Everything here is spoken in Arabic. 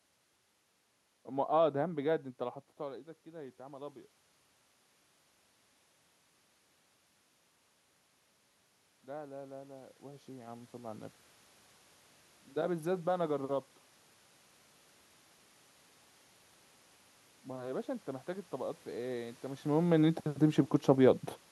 ما- اه دهان بجد انت لو حطيته على ايدك كده هيتعمل ابيض لا لا لا لا وحش ايه يا عم صل على النبي ده بالذات بقى انا جربته ما يا باشا انت محتاج الطبقات في ايه انت مش مهم ان انت تمشي بكوتش ابيض